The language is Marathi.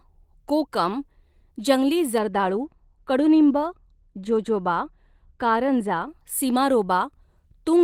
कोकम, जंगली जर्दाळू, कडुनिंब, जोजोबा, कारंजा, सिमारोबा, तुंग,